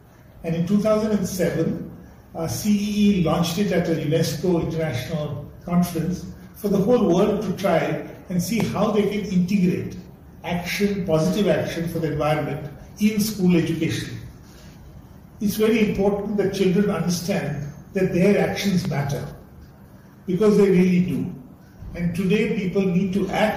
And in 2007, uh, CEE launched it at a UNESCO international conference for the whole world to try and see how they can integrate action, positive action for the environment in school education. It's very important that children understand that their actions matter because they really do. And today, people need to act